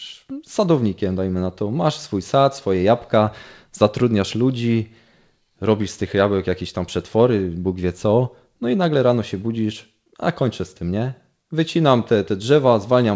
sadownikiem, dajmy na to, masz swój sad, swoje jabłka, zatrudniasz ludzi, robisz z tych jabłek jakieś tam przetwory, Bóg wie co, no i nagle rano się budzisz, a kończę z tym, nie? Wycinam te, te drzewa, zwalniam